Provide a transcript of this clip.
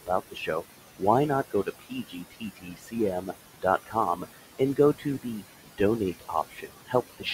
out the show, why not go to pgttcm.com and go to the donate option? Help the